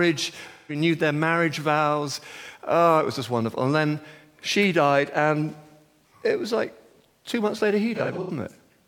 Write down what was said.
renewed their marriage vows. Oh, it was just wonderful. And then she died, and it was like two months later he died, wasn't it?